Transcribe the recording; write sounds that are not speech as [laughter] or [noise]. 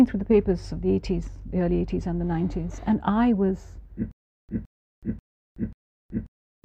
through the papers of the 80s, the early 80s and the 90s, and I was [clears throat]